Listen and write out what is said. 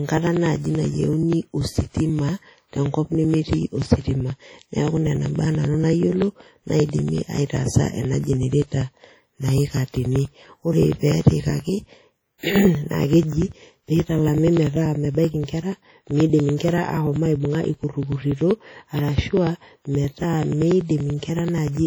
enkata naaji nayieuni ositima tenkop nemetii ositima, neeku Nena mbaa nanu nayiolo naidimie, ataasa ena generator naika tene, ore pee etiikkaki naa keji pee italami metaa mebaiki nkera, ikutikirito ashu ae miidim inkera naaji